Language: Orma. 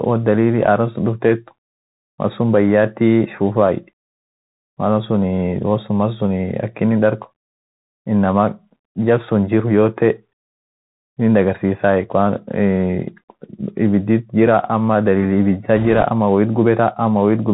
wot connectenie, stima kas daabeni it bobeesen. mal itbobeesen bisaan kas jiren sun ihoodenie. hindanfeni ama mal atin feetsun. mal atin hood gudio hinfeen ama hood